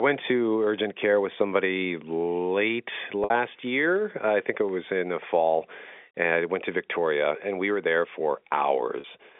went to urgent care with somebody late last year. I think it was in the fall, and I went to Victoria, and we were there for hours.